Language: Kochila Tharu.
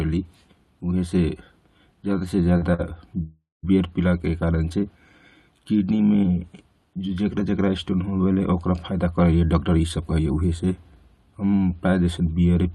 करली उहे से ज्यादा से जयादा वियर पिलाके कारण से किडनी मे जेकरा जेकरा स्टोन हो वेले उ सब के वियर फाइदा करले। उहे से हम वियर प्रयोग